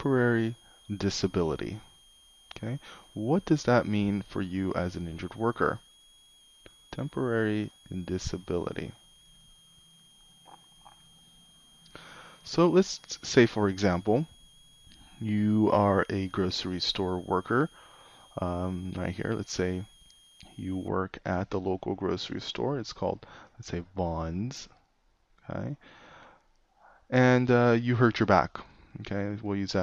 temporary disability. Okay, what does that mean for you as an injured worker? Temporary disability. So let's say, for example, you are a grocery store worker. Um, right here, let's say you work at the local grocery store. It's called, let's say, Vons. Okay, and uh, you hurt your back. Okay, we'll use that